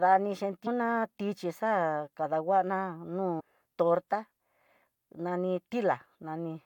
dani xhentioná, tichí xa'a kanguana no'o torta nani tila nani